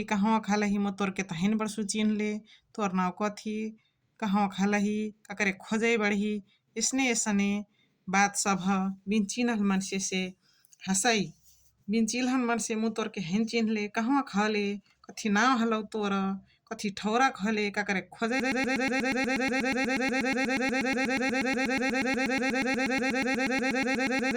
कहवाक हलही मुई तोर्के त हैने बडसु चिन्ले, तोर नाउ कथि, कहवाक हलहि, ककरेक खोजइ बणही एसने एसने बात सभ बिन्चिन्हल मन्से से हसइ । बिन्चिन्हल मन्से मुई तोर्के हैने चिन्ले, कहवाक हले, कथी नाउ हलउ तोर्, कथी ठउरा क हले, ककरेक खोजइ